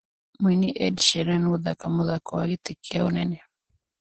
Mũini Ed Sheraan gũthaka Game of Thrones.